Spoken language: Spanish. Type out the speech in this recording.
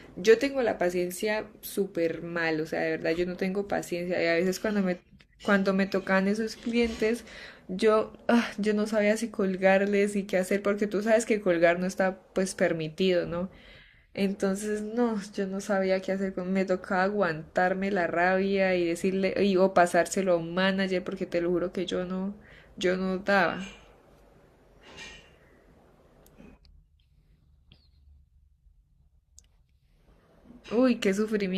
yo tengo la paciencia súper mal. O sea, de verdad, yo no tengo paciencia y a veces cuando me, cuando me tocan esos clientes... Yo, ah, yo no sabía si colgarles y qué hacer, porque tú sabes que colgar no está pues permitido, ¿no? Entonces, no, yo no sabía qué hacer con, me tocaba aguantarme la rabia y decirle, y, o pasárselo a un manager, porque te lo juro que yo no, yo no daba. Uy, qué